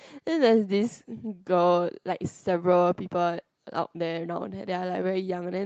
it does this girls like several people out there they are like very young and